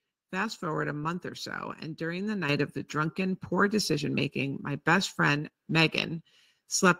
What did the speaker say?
Fast forward a month or so, and during the night of the drunken, poor decision making, my best friend, Megan, slept